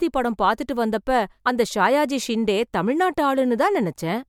படம் பாத்துட்டு வந்தப்ப அந்த ஷாயாஜி ஷிண்டே தமிழ் நாட்டு ஆளுன்னு தான் நினச்சேன்.